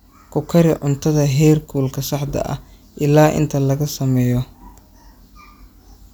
Ku kari cuntada heerkulka saxda ah ilaa inta laga sameeyo.